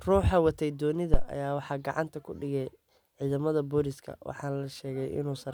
Ruuxa watay doonida ayaa waxaa gacanta ku dhigay ciidamada Booliska, waxaana la sheegay inuu